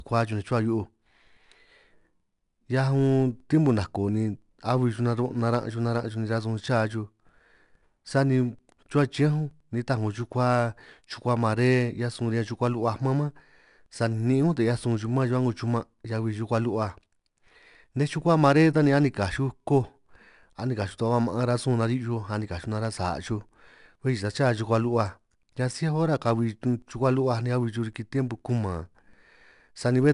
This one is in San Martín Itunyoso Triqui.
tukua xuj chuhua hiu'uj, hiaj un tiempo nako ni ahui xuj naru' naran' naran' xuj nej rasun cha chuj, sani rruhua yiñánj unj nitaj 'ngo chukua chukua mare 'hiaj suj riñan chukua lu'huaj man manj, sani ni'in unj taj 'hiaj sun xuj man rruhua a'ngo chuman' ñan abi chukua lu'huaj nej, chukua mare tan ni anikaj xuj koj anikaj ta ba maan rasun nari' xuj anikaj xuj nara sa' xuj, bé chi'i ta cha chukua lu'huaj hiaj asij hora ka'hui chukua lu'huaj ni ahui riki tiempo kuman, sani bé